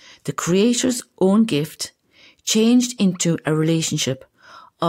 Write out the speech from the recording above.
the Creator's own gift, changed into a relationship